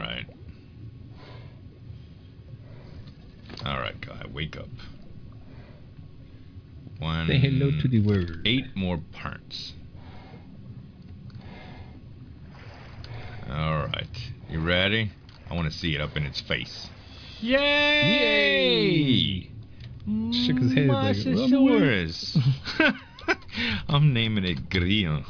Right. All right, guy, wake up. One. Say hello to the world. Eight more parts. You ready? I want to see it up in its face. Yay! Yay! Shook his head like, I'm naming it